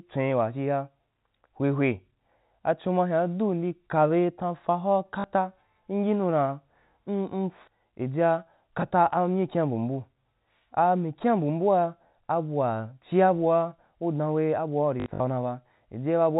itswen wa chika ka hwe hwe achun ma hyan du mdi ka be tonfa boa kata m yinu dan m m mg ijia ikata amī kyrian mbumbu, a mikyian mbu mbu a a bua chia bua udan we abua uri tsauna ba ije ba bua